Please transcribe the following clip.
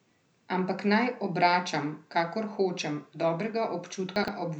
Ampak naj obračam, kakor hočem, dobrega občutka ob